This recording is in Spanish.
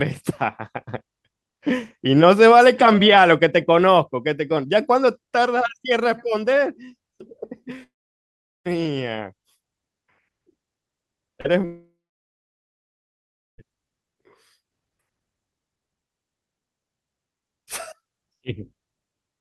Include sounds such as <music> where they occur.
concreta <laughs> y no se vale cambiar lo que te conozco, que te con... Ya cuando tardas así en responder, mía, eres Sí.